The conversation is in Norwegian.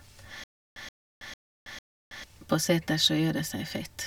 på seters og gjøre seg fet.